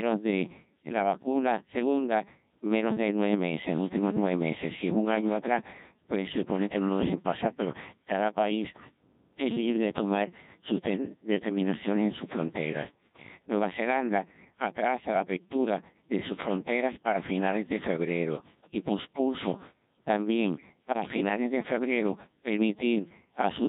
de la vacuna segunda, menos de nueve meses, en los últimos nueve meses. Si es un año atrás, pues se supone que no lo dejen pasar, pero cada país es libre de tomar sus determinaciones en sus fronteras. Nueva Zelanda atrasa la apertura de sus fronteras para finales de febrero y pospuso también para finales de febrero permitir a sus